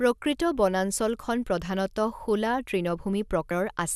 প্ৰকৃত বনাঞ্চলখন প্ৰধানতঃ শোলা তৃণভূমি প্ৰকাৰৰ